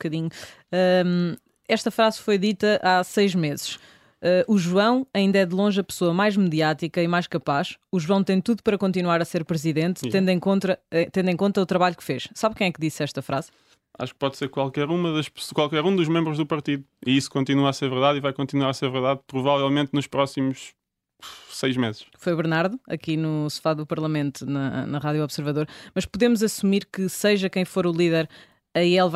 bocadinho. Um, esta frase foi dita há seis meses. Uh, o João ainda é de longe a pessoa mais mediática e mais capaz. O João tem tudo para continuar a ser presidente, tendo em, conta, eh, tendo em conta o trabalho que fez. Sabe quem é que disse esta frase? Acho que pode ser qualquer, uma das, qualquer um dos membros do partido. E isso continua a ser verdade e vai continuar a ser verdade provavelmente nos próximos seis meses. Foi o Bernardo, aqui no sofá do Parlamento, na, na Rádio Observador. Mas podemos assumir que, seja quem for o líder, a ele vai